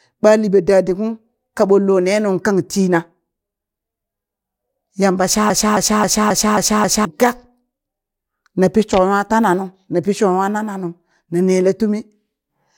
ɓa liɓe dadi kung kaɓon lo ne nung kang tina Yamma sharana gak na pi sho wa tana nu na pi sho wa nana nu na nele tumi